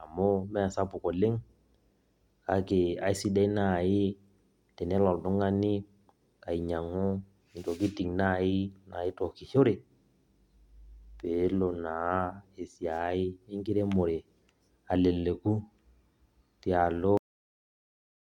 amu mesapuk oleng, ake aisidai nai tenelo oltung'ani ainyang'u intokiting nai naitokishore, peelo naa esiai enkiremore aleleku tialo